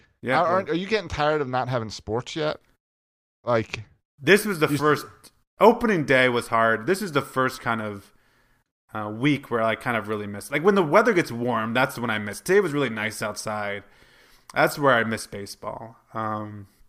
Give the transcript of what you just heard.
Yeah. Are, are, are you getting tired of not having sports yet? Like this was the first opening day was hard. This is the first kind of uh, week where I kind of really miss. Like when the weather gets warm, that's when I miss. Today was really nice outside. That's where I miss baseball. Um,